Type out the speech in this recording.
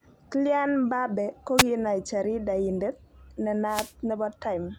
Kylian Mbappe kokinai Jaridaindet ne naat nebo Time.